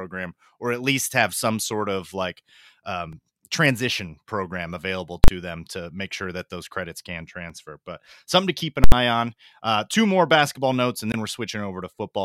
program or at least have some sort of like um, transition program available to them to make sure that those credits can transfer. But something to keep an eye on. Uh, two more basketball notes, and then we're switching over to football